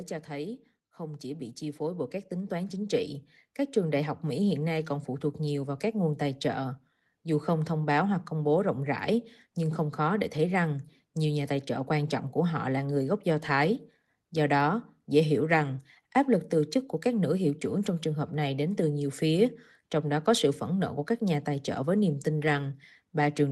cho thấy không chỉ bị chi phối bởi các tính toán chính trị, các trường đại học Mỹ hiện nay còn phụ thuộc nhiều vào các nguồn tài trợ. Dù không thông báo hoặc công bố rộng rãi, nhưng không khó để thấy rằng nhiều nhà tài trợ quan trọng của họ là người gốc Do Thái – Do đó, dễ hiểu rằng áp lực từ chức của các nữ hiệu trưởng trong trường hợp này đến từ nhiều phía, trong đó có sự phẫn nộ của các nhà tài trợ với niềm tin rằng ba trường